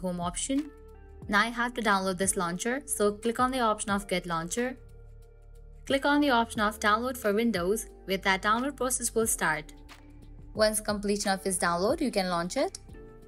home option. Now I have to download this launcher, so click on the option of Get Launcher. Click on the option of Download for Windows, with that download process will start. Once completion of this download, you can launch it.